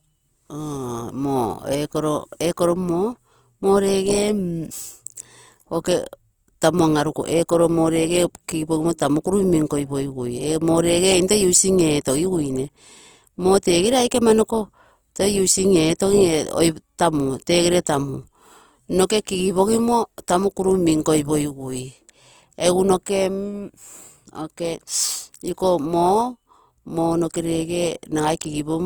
Mm, moo, eekoro moo, moo reegee tamu an, aru kogiguine. Ee koro moo rege kigipogimo tamu kuru min, minkoipogigui. Ee moo reegee into using eetogiguine, moo teegere aike amanoko using etogigui teegere tamu, noke kigipogimo, tamu kuru min, minkoipogigui, egu noke iko moo, moo regee nagai kigipogimo